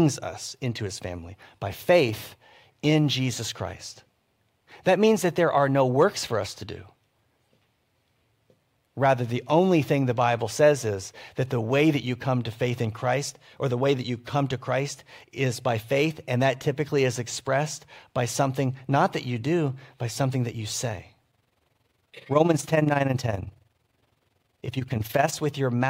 us into his family, by faith in Jesus Christ. That means that there are no works for us to do. Rather, the only thing the Bible says is that the way that you come to faith in Christ, or the way that you come to Christ, is by faith, and that typically is expressed by something not that you do, by something that you say. Romans 10 9 and 10. If you confess with your